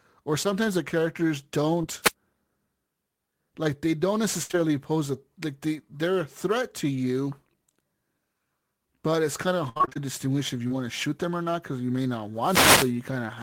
Or sometimes the characters don't like they don't necessarily pose a like they they're a threat to you, but it's kind of hard to distinguish if you want to shoot them or not because you may not want to, but you kind of